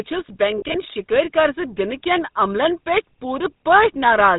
چھس بینٛک کٮ۪ن شکٲرۍ قرض دنہٕ کٮ۪ن عملن پیٹھ پوٗرٕ پٲٹھۍ ناراض۔